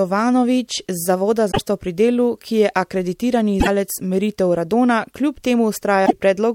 Jovanovič z Zavoda varstvo pri delu, ki je akreditirani izvajalec meritev radona, kljub temu vztraja predlogu,